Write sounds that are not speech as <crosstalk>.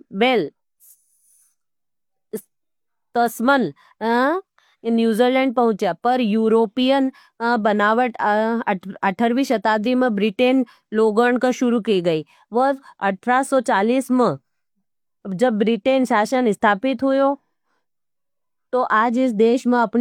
Bell <hesitation> Tasman New Zealand पहुंचया। पर European बनावट अठरवी शताब्दी मं ब्रिटेन लोगण का शुरु की गई। बाद अठरासो चालिस मं जब ब्रिटेन शासन स्थापित हुयो, तो आज इस देश मं।